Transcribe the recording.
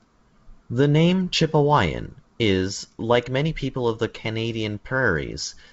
The name "Chipewyan" is, like many people of the Canadian prairies,